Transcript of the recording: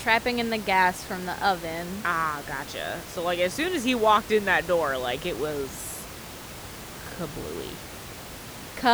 trapping in the gas from the oven. Ah, gotcha. So like as soon as he walked in that door, like it was kablooey